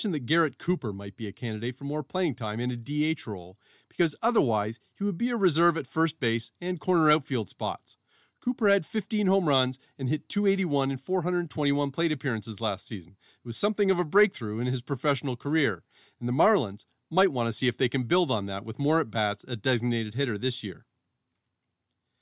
that Garrett Cooper might be a candidate for more playing time in a DH role, because otherwise he would be a reserve at first base and corner outfield spots. Cooper had 15 home runs and hit 281 in 421 plate appearances last season. It was something of a breakthrough in his professional career, and the Marlins might want to see if they can build on that with more at bats at designated hitter this year.